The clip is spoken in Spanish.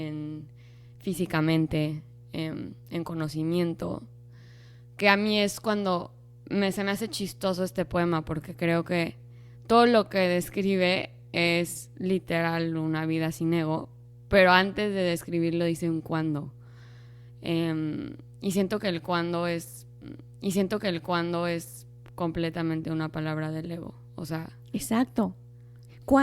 en físicamente, em, en conocimiento, que a mí es cuando me, se me hace chistoso este poema porque creo que todo lo que describe es literal una vida sin ego, pero antes de describirlo dice un cuándo. Em, y siento que el cuándo es completamente una palabra del ego, o sea... Exacto. ¿Cuándo